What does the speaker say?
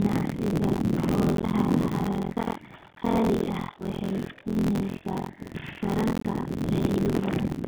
ganacsiga xoolaha haraga qaaliga ah waxay siinaysaa taranta faa'iido badan.